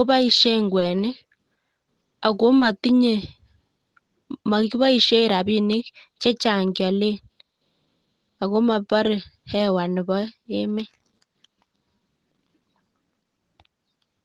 koboisen kwenik, ago matinye, makiboisie rabinik chechang' kiale, ago mabare hewa nebo emet